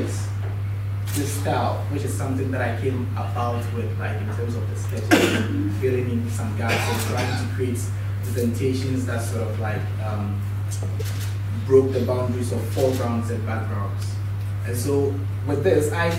the this style, which is something that I came about with, like in terms of the sketching, filling in some gaps and trying to create presentations that sort of like um, broke the boundaries of foregrounds and backgrounds. And so with this, I